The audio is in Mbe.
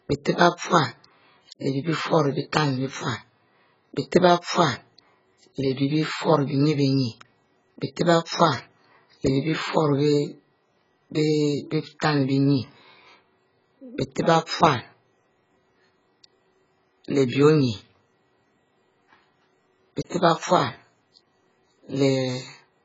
bie tebic pule leh bie biefurro bie tanib prule bie tebie pule leh furro bie binbine bic tebie pule leh furro leyenn